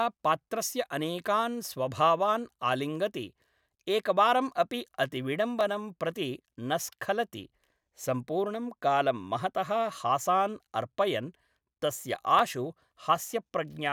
पात्रस्य अनेकान् स्वभावान् आलिङ्गति, एकवारम् अपि अतिविडम्बनं प्रति न स्खलति, सम्पूर्णं कालं महतः हासान् अर्पयन्, तस्य आशु हास्यप्रज्ञायै